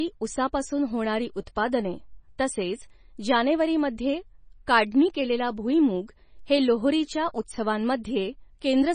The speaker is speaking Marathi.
उसापासून होणारी उत्पादने, तसेच जानेवारीमध्ये काढणी केलेला भुईमूग, हे लोहरीच्या उत्सवांमध्ये